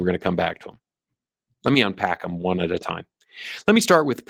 we're going to come back to them. Let me unpack them one at a time. Let me start with